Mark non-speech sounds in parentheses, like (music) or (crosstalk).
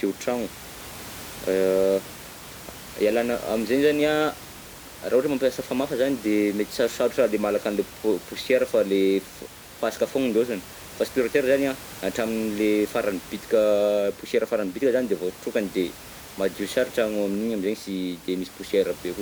tragno, a (hesitation) ialana, amizay zany an, raha ohatra mampiasa famafa zany de mety sarosarotra le malaka anle pô- poussière fa le f- fasika foagna ndaosiny, fa aspirateur zany an hatramin'ny le farany bitika, poussière farany bitika zany de voatrokany de madio sara tragno amin'iny am'zegny tsy de misy poussière be koa